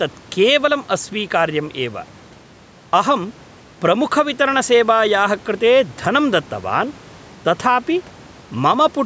एतत् केवलं अस्वीकार्यम् एव अहं प्रमुखवितरणसेवायाः कृते धनं दत्तवान् तथापि मम